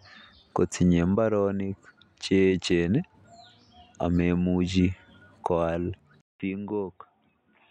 kotinye mbarenik che eechen ameimuchi koal tingok.